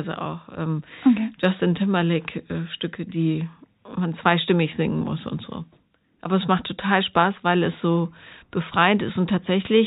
auch. Ähm, okay. Justin Timberlake-Stücke, äh, die man zweistimmig singen muss und so. Aber es macht total Spaß, weil es so befreiend ist. Und tatsächlich,